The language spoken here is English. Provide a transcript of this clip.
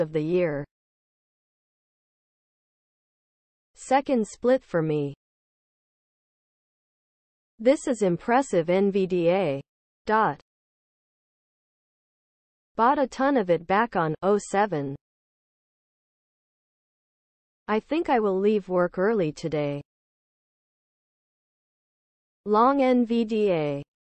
of the year. Second split for me. This is impressive NVDA. Dot. Bought a ton of it back on 07. I think I will leave work early today. Long NVDA.